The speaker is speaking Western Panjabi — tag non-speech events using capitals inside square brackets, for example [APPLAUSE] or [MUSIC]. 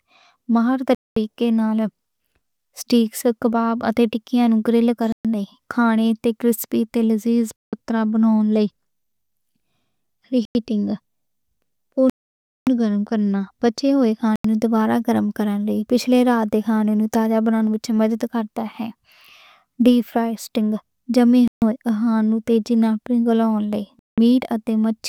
نال سٹیک، کباب اتے ٹکیاں نوں گرل کرنا لئی۔ کھانے تے کرِسپی تے لذیذ پرت بناؤن لئی [HESITATION] بروئلنگ وی ورتی جاندی اے۔ ری ہیٹنگ لئی، پچھلا کھانا دوبارہ گرم کرنا، بچیا کھانا دوبارہ مزےدار بناؤن لئی۔ ایر فرائنگ سیٹنگ نال گھٹ تیل نال میٹ اتے مچھّی